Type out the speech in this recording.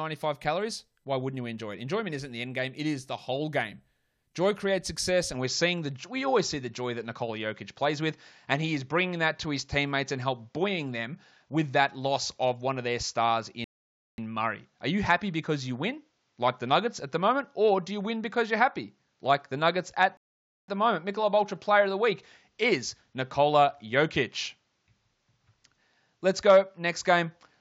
95 calories, why wouldn't you enjoy it? Enjoyment isn't the end game, it is the whole game. Joy creates success, and we're seeing the we always see the joy that Nikola Jokic plays with, and he is bringing that to his teammates and help buoying them with that loss of one of their stars in Murray. Are you happy because you win, like the Nuggets at the moment, or do you win because you're happy, like the Nuggets at the moment? Michelob Ultra Player of the Week is Nikola Jokic. Let's go next game.